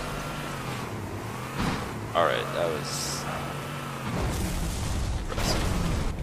Alright, that was... impressive.